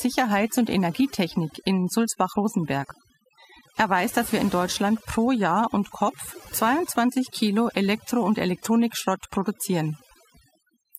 Sicherheits- und Energietechnik in Sulzbach-Rosenberg. Er weiß, dass wir in Deutschland pro Jahr und Kopf 22 Kilo Elektro- und Elektronikschrott produzieren.